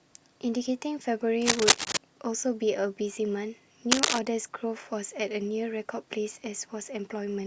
indicating February would also be A busy month new orders growth was at A near record pace as was employment